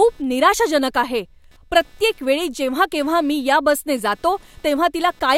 खूप निराशाजनक आहे! प्रत्येक वेळी जेव्हा केव्हा मी ह्या बसने जातो, तेव्हा तिला